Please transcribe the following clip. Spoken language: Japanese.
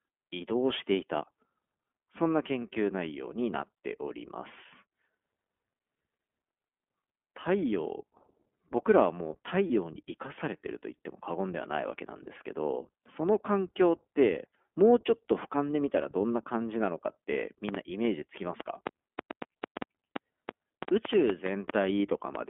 移動していた。そんな研究内容になっております。太陽、僕らはもう太陽に生かされてると言っても過言ではないわけなんですけど、その環境ってもうちょっと俯瞰で見たらどんな感じなのかってみんなイメージつきますか宇宙全体とかま